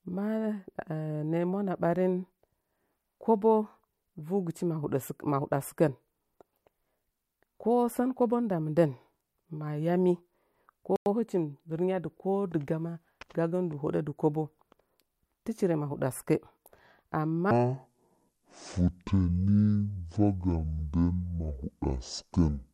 Ma nə’ə mwana ɓarin kobo vuugi chi “mahuɗa sɨk mahu da sɨkən” ko sən kobon nɗa mɨndən ma yami ko hɨchin rɨnggyadɨ ko dɨgama gagindɨ huɗə kobo, di tɨchi rə mahudə sɨkə anima fɨtə mii va ga mɨndən mahuɗa sɨkən